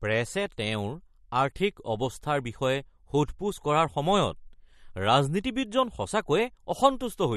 প্ৰেছে তেওঁৰ আৰ্থিক অৱস্থাৰ বিষয়ে সোধ-পোছ কৰাৰ সময়ত ৰাজনীতিবিদজন সঁচাকৈয়ে অসন্তুষ্ট